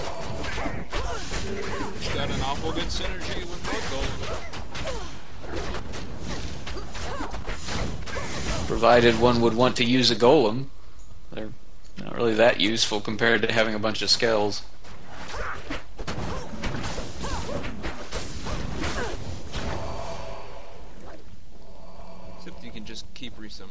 an awful good synergy with Provided one would want to use a golem really that useful compared to having a bunch of skills? Except you can just keep resummoning